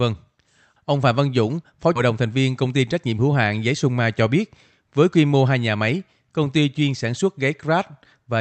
Ông Phạm Văn Dũng, Phó Chủ Hội đồng thành viên công ty trách nhiệm hữu hạn Giấy Xuân Mai cho biết, với quy mô hai nhà máy, công ty chuyên sản xuất giấy kraft và